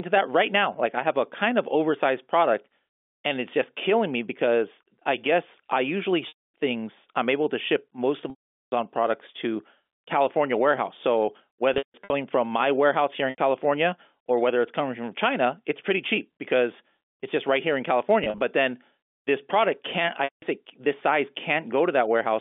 into that right now. Like I have a kind of oversized product, and it's just killing me because I guess I usually ship things. I'm able to ship most of Amazon products to California warehouse. So whether it's coming from my warehouse here in California or whether it's coming from China, it's pretty cheap because it's just right here in California. But then this product can't, I guess it this size can't go to that warehouse.